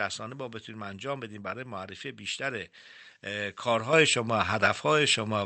رسانه با بتونیم انجام بدیم برای معرفی بیشتر کارهای شما هدفهای شما